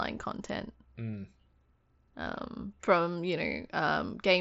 content. Mm. Um, from you know um, Game